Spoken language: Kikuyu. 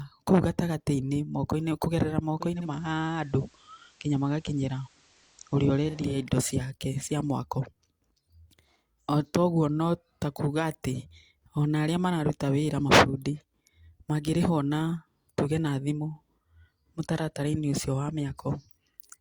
kũu gatagatĩ-inĩ, moko-inĩ ma kũgerera moko-inĩ ma andũ nginya magakinyĩra ũrĩa ũrendia indo ciake cia mwako, otoguo notakuga atĩ ona arĩa mararuta wĩra mabundi, mangĩrĩhwo na, tuge na thimũ, mũtaratara-inĩ ũcio wa mĩkao,